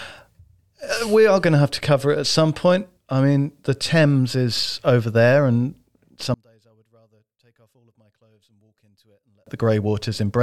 Uh, we are going to have to cover it at some point. I mean, the Thames is over there, and some days I would rather take off all of my clothes and walk into it and let the grey waters embrace